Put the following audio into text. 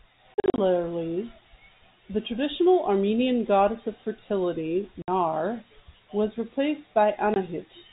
Similarly, the traditional Armenian goddess of fertility, Nar, was replaced by Anahit.